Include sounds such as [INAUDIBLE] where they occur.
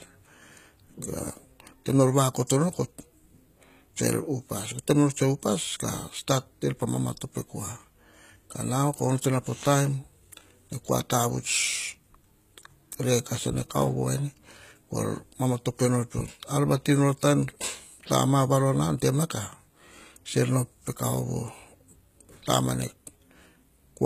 [HESITATION] taim nor vakoto nor kor tsoer upas. Te nor tsoe upas, ka stat ter pamama to pekua. Kanao potuna po taim, e kua tavuts rekasa ne kao voeni kor mamatopo pior. Ar vati nor taim dama varona en dema ka ser nor pekaovo, tama kua